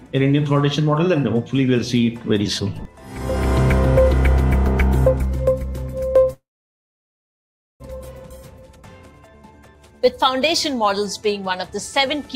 an Indian foundation model, and hopefully we'll see it very soon. With foundation models being one of the seven key